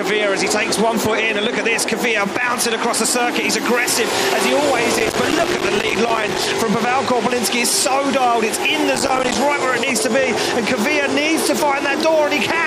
Kvia as he takes one foot in, and look at this, Kvia bouncing across the circuit, he's aggressive, as he always is, but look at the lead line from Pavel Korpulinski, it's so dialed, it's in the zone, it's right where it needs to be, and Kvia needs to find that door, and he can